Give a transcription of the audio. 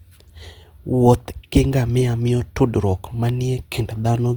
Wuoth gi ngamia miyo tudruok manie kind dhano gi le bedo